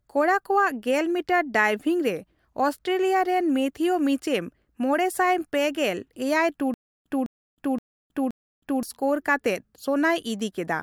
ᱠᱚᱲᱟ ᱠᱚᱣᱟᱜ ᱜᱮᱞ ᱢᱤᱴᱟᱨ ᱰᱟᱭᱵᱷᱤᱝ ᱨᱮ ᱚᱥᱴᱨᱮᱞᱤᱭᱟ ᱨᱮᱱ ᱢᱮᱛᱷᱤᱣ ᱢᱤᱪᱮᱢ ᱢᱚᱲᱮᱥᱟᱭ ᱯᱮᱜᱮᱞ ᱮᱭᱟᱭ ᱴᱩᱰᱟᱹᱜ ᱥᱠᱳᱨ ᱠᱟᱛᱮᱫ ᱥᱚᱱᱟᱭ ᱤᱫᱤ ᱠᱮᱫᱟ